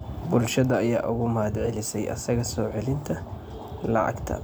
Bulshada ayaa uga mahadcelisay asaga soo celinta lacagta.